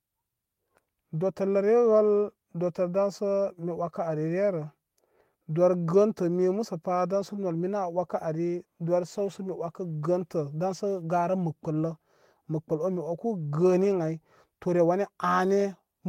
Dotəlləre wəl dotər daŋsə mi wəkə alirerə dor gəntə mi məsəpa daŋsə nol minə an wəkə ari dor səwsə mi wəkə gəntə dansə garə makpəllə məkpəl on mi wəku gəni ən ay tore wani áni